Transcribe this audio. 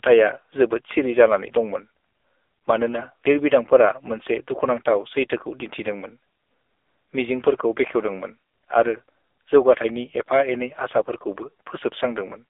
खथाया जोबोद सिरि जानानै दंमोन, मानोना लिरबिदांफोरा मोनसे दुखुनांथाव सैथोखौ दिन्थिदोंमोन, मिजिंफोरखौ बेखेवदोंमोन आरो जौगाथायनि एफा-एनै आसाफोरखौबो फोजोबस्रांदोंमोन।